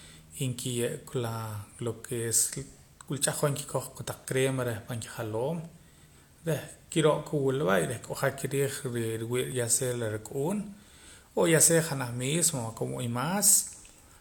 y nkiye'ka laa lo ke es la wila ch'ajqon nkikoj kotaq crema reh pan kijaloom reh kiro'ka wula va y reh k'ojak riij nriwii' ya sea la rak'uun o ya sea janaj mismo como imaas